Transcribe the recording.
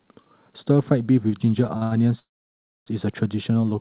Stir Fry beef with ginger onions is a traditional